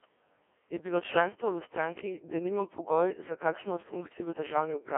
Je bilo članstvo v stranki denimo pogoj za kakšno od funkcij v državni